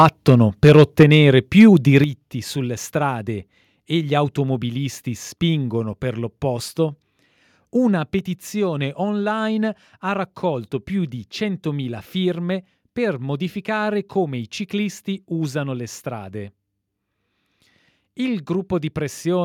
battono per ottenere più diritti sulle strade e gli automobilisti spingono per l'opposto, una petizione online ha raccolto più di 100.000 firme per modificare come i ciclisti usano le strade. Il gruppo di pressione